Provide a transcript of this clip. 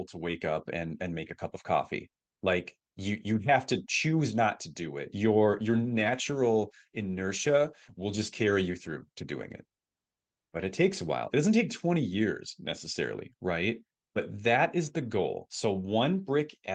to wake up and and make a cup of coffee. Like you you have to choose not to do it. Your your natural inertia will just carry you through to doing it. But it takes a while. It doesn't take 20 years necessarily, right? But that is the goal. So one brick at